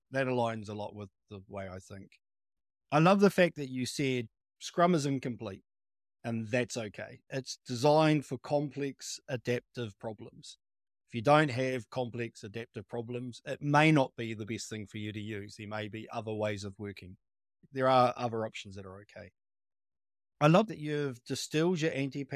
That aligns a lot with the way I think. I love the fact that you said Scrum is incomplete and that's okay. It's designed for complex adaptive problems. If you don't have complex adaptive problems, it may not be the best thing for you to use. There may be other ways of working. There are other options that are okay. I love that you've distilled your anti